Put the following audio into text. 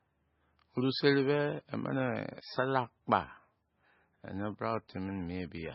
oruseri be emini sili akpa eni bra o timi nimi e bia